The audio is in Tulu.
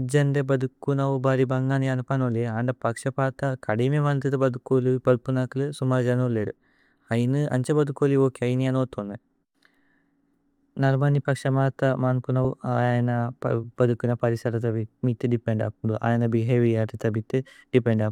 ഇജ്ജന്ദേ ബദുക്കുന ഔബരി। ബന്ഗ അന്ദ പനോലി അന്ദ പക്ശ പഥ കദിമി। മന്ത ബദുക്കുലു പര്പുനകുലേ സുമര്ജന। ഉല്ലേരു അയിന അന്ഛ ബദുക്കുലി ഓക് അയിന അന। ഓത്ഥോന നര്മനി പക്ശ പഥ മന്പുന അയിന। ബദുകുന പരിസര തബി മിതു ദേപേന്ദപുന്ദു। അയിന ബേഹവിഅത തബി ദേപേന്ദപുന്ദു